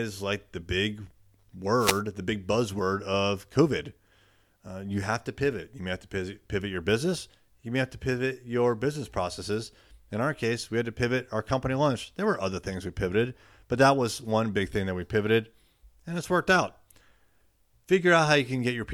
is like the big word, the big buzzword of COVID. Uh, you have to pivot. You may have to pivot your business. You may have to pivot your business processes. In our case, we had to pivot our company lunch. There were other things we pivoted, but that was one big thing that we pivoted, and it's worked out. Figure out how you can get your